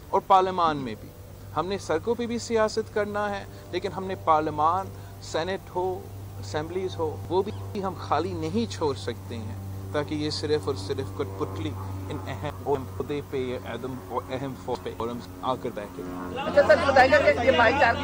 और पार्लियामान में भी हमने सड़कों पे भी सियासत करना है लेकिन हमने पार्लियामान सेनेट हो असम्बलीज़ हो वो भी हम खाली नहीं छोड़ सकते हैं ताकि ये सिर्फ़ और सिर्फ कठपुतली इन अहम अहदे पे या और अहम फोरम्स पे आकर बैठे